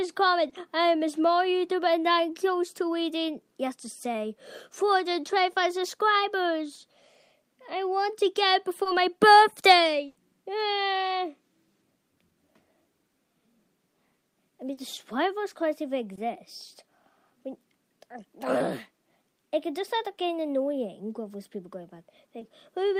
us comment. I am a small YouTuber and I'm close to reading, yes to say, 425 subscribers. I want to get it before my birthday. Yeah. I mean, the survivors quite even exist. I mean, it can just start getting annoying with those people going back. Like,